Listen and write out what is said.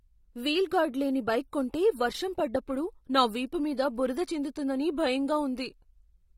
Wheel guard లేని bike కొంటే వర్షం పడ్డప్పుడు నా వీపు మీద బురద చిందుతుందని భయంగా ఉంది.